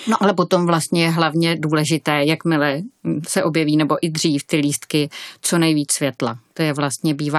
No ale potom vlastně je hlavně důležité, jakmile hm, se objeví nebo i dřív ty lístky, co nejvíc světla. To je vlastně bývá